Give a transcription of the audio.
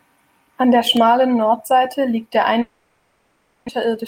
An der schmalen Nordseite liegt der Eingang unterirdischen